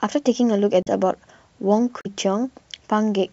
after taking a look at about Wong Kwei Cheong Pang Guek